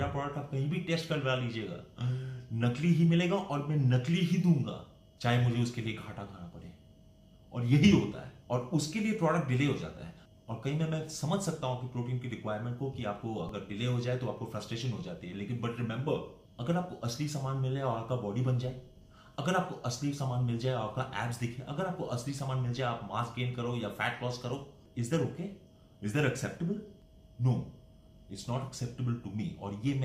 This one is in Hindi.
मेरा प्रोडक्ट आप कहीं भी टेस्ट करवा लीजिएगा नकली ही मिलेगा और मैं नकली ही दूंगा चाहे मुझे उसके लिए घाटा खाना पड़े और यही होता है और उसके लिए प्रोडक्ट डिले हो जाता है और कहीं में मैं समझ सकता हूं कि प्रोटीन की रिक्वायरमेंट को कि आपको अगर डिले हो जाए तो आपको फ्रस्ट्रेशन हो जाती है लेकिन बट रिमेंबर अगर आपको असली सामान मिले और आपका बॉडी बन जाए अगर आपको असली सामान मिल जाए आपका एप्स दिखे अगर आपको असली सामान मिल जाए आप मास गेन करो या फैट लॉस करो is there okay is there acceptable no it's not acceptable to me और ये मैं